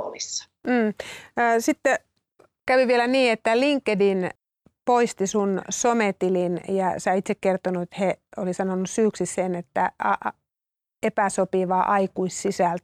roolissa. Mm. Sitten kävi vielä niin, että LinkedIn poisti sun sometilin ja sä itse kertonut, että he oli sanonut syyksi sen, että epäsopivaa aikuissisältöä.